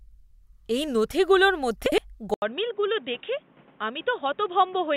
এই নথিগুলোর মধ্যে গরমিলগুলো দেখে আমি তো হতভম্ব হয়ে